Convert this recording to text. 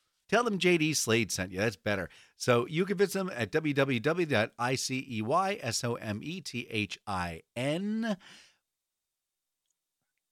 Tell them JD Slade sent you. That's better. So you can visit them at www.iceysomethin.